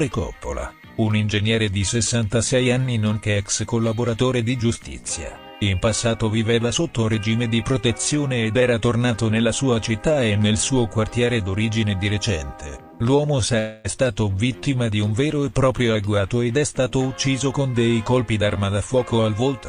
Coppola, un ingegnere di 66 anni nonché ex collaboratore di giustizia. In passato viveva sotto regime di protezione ed era tornato nella sua città e nel suo quartiere d'origine di recente l'uomo sarebbe stato vittima di un vero e proprio agguato ed è stato ucciso con dei colpi d'arma da fuoco al volto,